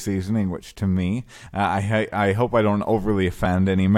seasoning, which to me, uh, I I hope I don't overly offend any